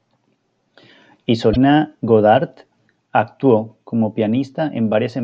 Isolina Godard actuó como pianista en varias